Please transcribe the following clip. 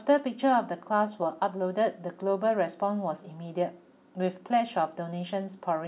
after picture of the class were uploaded the global response was immediate with pledges of donations pouring